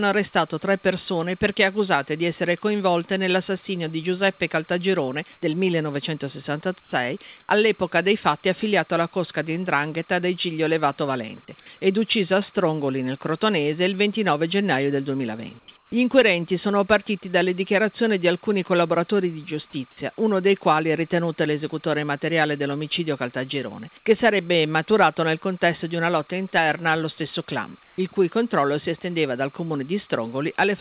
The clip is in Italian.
arrestato tre persone perché accusate di essere coinvolte nell'assassinio di Giuseppe Caltagirone del 1966, all'epoca dei fatti affiliato alla cosca di Ndrangheta dei Giglio Levato Valente, ed ucciso a Strongoli nel Crotonese il 29 gennaio del 2020. Gli inquirenti sono partiti dalle dichiarazioni di alcuni collaboratori di giustizia, uno dei quali è ritenuto l'esecutore materiale dell'omicidio Caltagirone, che sarebbe maturato nel contesto di una lotta interna interna allo stesso clan, il cui controllo si estendeva dal comune di Strongoli alle